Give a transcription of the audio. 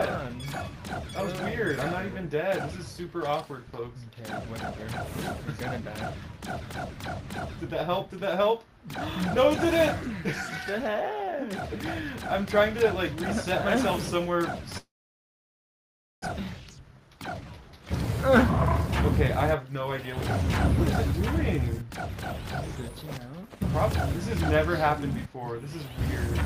That was weird. I'm not even dead. This is super awkward, folks. Okay, whatever. You're gonna die. Did that help? Did that help? No, it didn't! the heck? I'm trying to, like, reset myself somewhere okay, I have no idea what, what is it doing. Probably, this has never happened before. This is